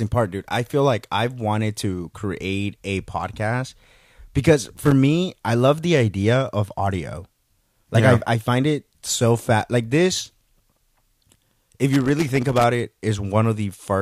part, dude. I feel like I've wanted to create a podcast because for me, I love the idea of audio. Like yeah. I, I find it so fat. Like this, if you really think about it, is one of the first